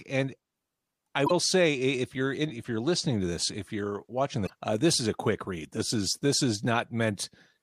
And I will say, if you're in, if you're listening to this, if you're watching uh, this is a quick read. This is this is not meant